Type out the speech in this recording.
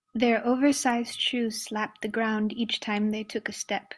Their oversized shoes slapped the ground each time they took a step.